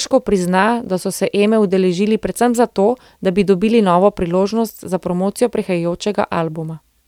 prizna, da so se Eme udeležili predvsem zato, da bi dobili priložnost za promocijo prihajajočega albuma.